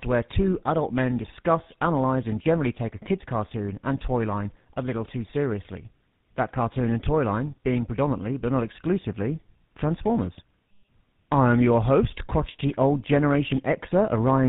where two adult men discuss, analyze, and generally take a kids' cartoon and toy line a little too seriously. That cartoon and toy line being predominantly, but not exclusively, Transformers. I am your host, crotchety old Generation Xer Orion